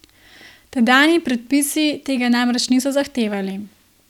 Tedanji predpisi tega namreč niso zahtevali.